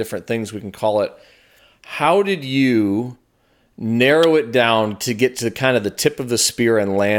different things we can call it. How did you narrow it down to get to kind of the tip of the spear and land